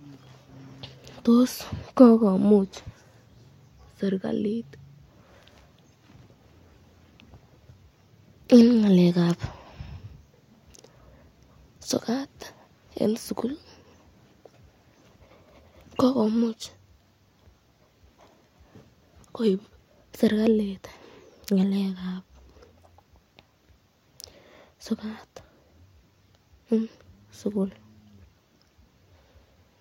Tos kokomuch serikalit eng ngalekab sokat eng sukul, kokomuch koib serikalit ngalekab sokat eng sukul